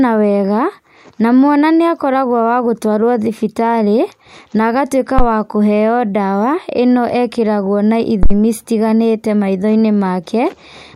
wega na mwana nĩ akoragwo wa gũtwarwo thibitarĩ na agatuĩka wa kũheo ndawa ĩ no ekĩragwo na ithimi citiganĩte maitho-inĩ make